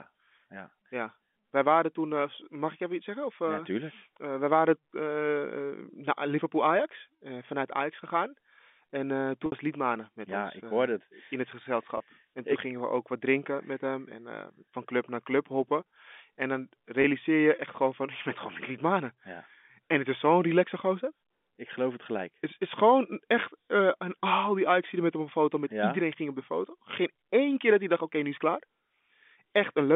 Ja. Wij waren toen, eh, mag ik even iets zeggen? Of, Natuurlijk. Eh, ja, eh, wij waren naar Liverpool-Ajax, vanuit Ajax gegaan. En toen was Liedmanen met ja, ons. ik hoorde het. In het gezelschap. En toen gingen we ook wat drinken met hem. En van club naar club hoppen. En dan realiseer je echt gewoon van, je bent gewoon met Liedmanen. Ja. En het is zo'n relaxe gozer. Ik geloof het gelijk. Het is gewoon echt, een al die Ajax met hem op een foto. Met iedereen ging op de foto. Geen één keer dat hij dacht, oké, nu is het klaar echt een